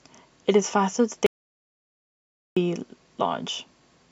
it is faster to take Lee Lodge